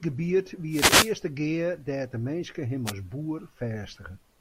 gebiet wie it earste gea dêr't de minske him as boer fêstige.